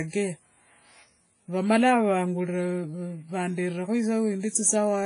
Vamalanga vangulira, vandera isaa indi thizawadi